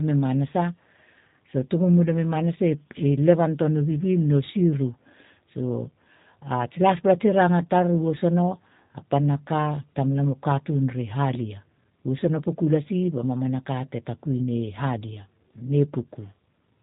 i manasa. tubumulami manasa i lebantoanu siru nu bibil. tsi laspla tsi ranga tar u sono panna ka tamlam u katun ri halia. u sono puku lasi ba mamanaka te takuine halia. nonei puku.